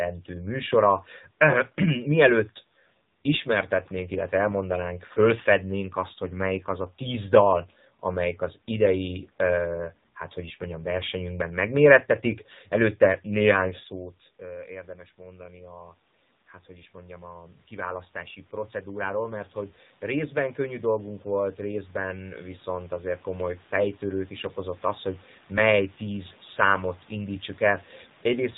műsora. Mielőtt ismertetnénk, illetve elmondanánk, fölfednénk azt, hogy melyik az a tíz dal, amelyik az idei, hát hogy is mondjam, versenyünkben megmérettetik. Előtte néhány szót érdemes mondani a hát hogy is mondjam, a kiválasztási procedúráról, mert hogy részben könnyű dolgunk volt, részben viszont azért komoly fejtörőt is okozott az, hogy mely tíz számot indítsuk el. Egyrészt